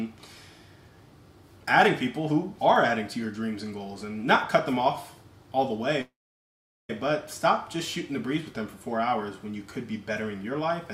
and adding people who are adding to your dreams and goals and not cut them off all the way, but stop just shooting the breeze with them for four hours when you could be bettering your life